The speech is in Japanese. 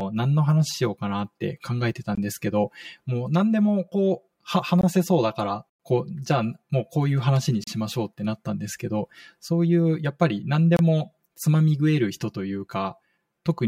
も何の話しようかなって考えてたんですけど、もう何でもこう、は、話せそうだから、こう、じゃあもうこういう話にしましょうってなったんですけど、そういうやっぱり何でもつまみ食える人というか、特